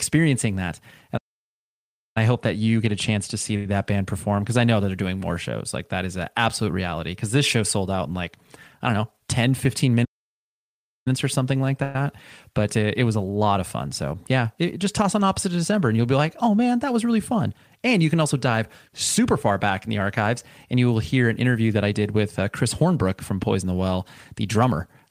experiencing that. And I hope that you get a chance to see that band perform because I know that they're doing more shows. Like, that is an absolute reality because this show sold out in like, I don't know, 10, 15 minutes or something like that. But it, it was a lot of fun. So yeah, it, just toss on opposite of December and you'll be like, oh man, that was really fun. And you can also dive super far back in the archives and you will hear an interview that I did with uh, Chris Hornbrook from Poison the Well, the drummer.